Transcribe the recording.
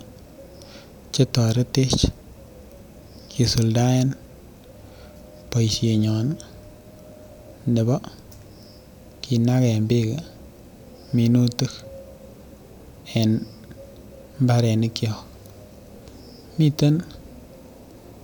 chetoretech kesuldaen boisiet nyon nepo kinagen peek kemin minutik en imbarenik cho, miten